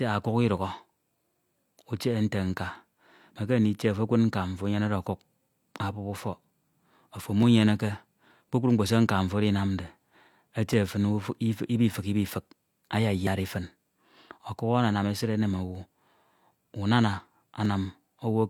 siak. Okuk idukhọ, utiehe nte nka. Mekeme nditie okud nte nka mfo enyene ọkuk abup ufọk, ofo munyeneke, kpukpru mkpo se nka mfo oro inamde etie fin ibifik ibifik, ayengari fin. Ọkuk ananam esid enem owu unana anam owu